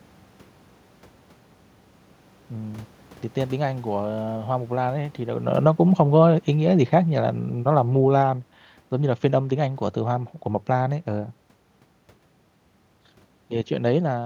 Ừm, thì tên tiếng Anh của ờ, Hoa Mộc Lan ấy thì nó nó nó cũng không có ý nghĩa gì khác như là nó là Mulan giống như là phiên âm tiếng Anh của từ Hoa của Mộc Lan ấy Ờ, thì chuyện đấy là